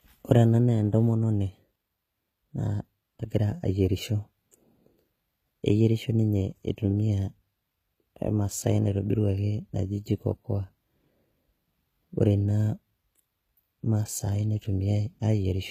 Ore ena nee entomononi naa egira ayerisho, eyerisho ninye itumia emsaai naitobiruaki naji jiko koa. Ore ena masai nitumiai ayerishore